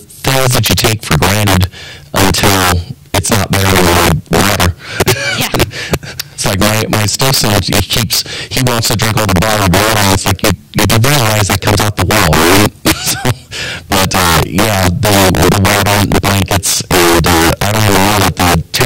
things that you take for granted until it's not there anymore, like water. Yeah. It's like my my stepson he keeps he wants to drink all the bottled water, and it's like you you do realize that comes out the wall, right? so, but uh, yeah, the the water and blankets, and uh, I don't even know what the